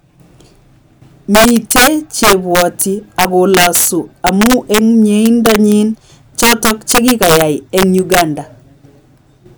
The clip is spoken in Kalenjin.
Mite chebwati akolosu amu eng mnyiendo nyin choto chikikayay eng Uganda.